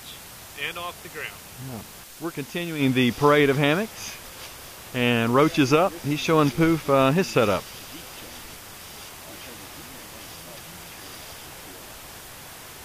and off the ground. Yeah. We're continuing the parade of hammocks and Roach is up. He's showing Poof uh, his setup.